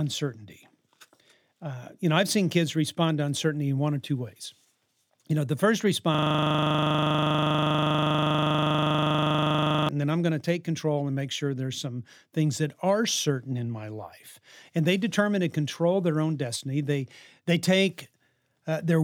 uncertainty. Uh, you know, I've seen kids respond to uncertainty in one or two ways. You know, the first response then I'm going to take control and make sure there's some things that are certain in my life. And they determine and control their own destiny. They they take uh, their